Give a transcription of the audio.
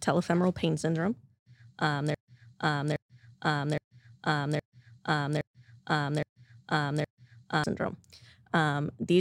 patellofemoral pain syndrome. Um, there's syndrome. Um, these